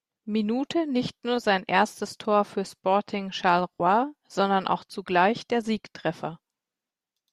Minute nicht nur sein erstes Tor für Sporting Charleroi, sondern auch zugleich der Siegtreffer.